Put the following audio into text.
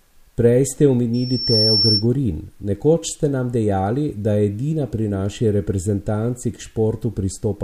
Prej ste omenili Tejo Gregorin, nekoč ste nam dejali, da edina pri naši reprezentanci k športu pristopa